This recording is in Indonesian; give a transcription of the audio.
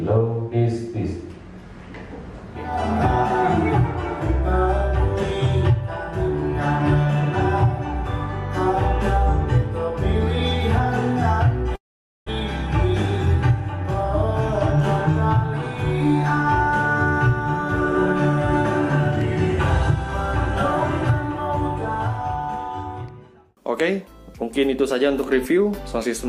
low test test. Oke, mungkin itu saja untuk review sound system